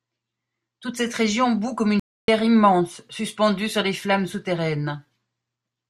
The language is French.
Toute cette région bout comme une chaudière immense, suspendue sur les flammes souterraines.